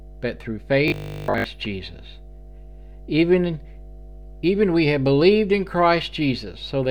but through faith in Christ Jesus. Even, even we have believed in Christ Jesus, so